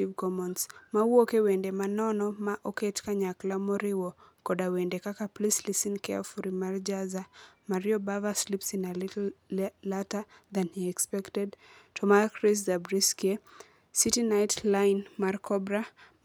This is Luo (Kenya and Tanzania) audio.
Commons, mawuok ewende ma nono ma oket kanyakla moriwo koda wende kaka Please Listen Carefully mar Jahzaar; Mario Bava Sleeps In a Little Later Than He Expected To mar Chris Zabriskie; City Night Line mar Cobra